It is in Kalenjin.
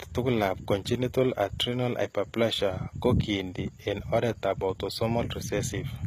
tugulap congenital adrenal hyperplasia ko kiinti eng' oretap autosomal recessive.